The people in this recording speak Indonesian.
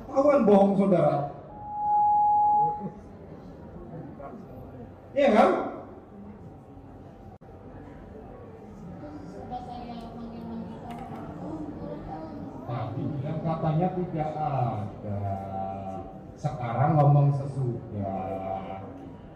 ketahuan bohong saudara. Iya kan? Tadi bilang katanya tidak ada. Sekarang ngomong sesudah.